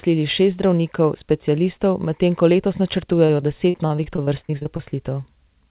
zaposlili šest zdravnikov specialistov, medtem ko letos načrtujejo deset novih tovrstnih zaposlitev.